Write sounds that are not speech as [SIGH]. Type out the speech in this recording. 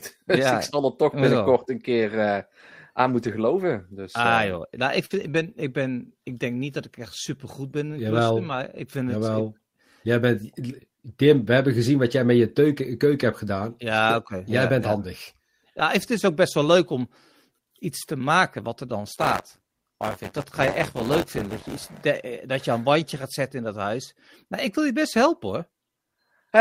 [LAUGHS] Dus ik zal er toch binnenkort een keer eh, aan moeten geloven. Dus, ah eh, joh, nou, ik, ik, ben, ik, ben, ik denk niet dat ik echt super goed ben in jawel, maar ik vind jawel. het... Jij bent, Tim, we hebben gezien wat jij met je keuken hebt gedaan. Ja, oké. Jij bent handig. Ja, het is dus ook best wel leuk om iets te maken wat er dan staat. Arvid, dat ga je echt wel leuk vinden. Dat je, iets dat je een wandje gaat zetten in dat huis. Nou, ik wil je best helpen hoor dat